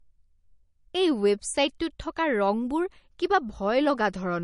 এই ৱেবছাইটটোত থকা ৰঙবোৰ কিবা ভয়লগা ধৰণৰ।